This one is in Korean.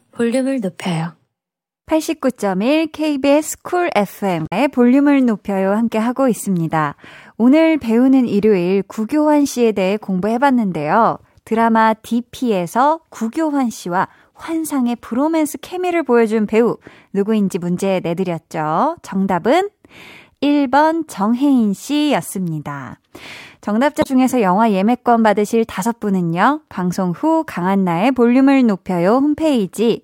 높여요. 89.1 KBS 쿨 FM 볼륨을 높여요 함께 하고 있습니다. 오늘 배우는 일요일 구교환 씨에 대해 공부해봤는데요. 드라마 DP에서 구교환 씨와 환상의 브로맨스 케미를 보여준 배우 누구인지 문제 내드렸죠. 정답은 1번 정혜인 씨였습니다. 정답자 중에서 영화 예매권 받으실 다섯 분은요. 방송 후 강한나의 볼륨을 높여요 홈페이지